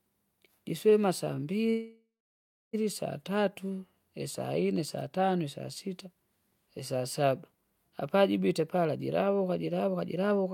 jiswima sambili, satatu, isainne, satano, isasita, isasaba. Apajibwite para jiravuka jiravuka jiravuka,